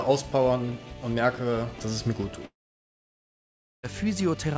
auspowern und merke, dass es mir gut tut. Physiotherapeuten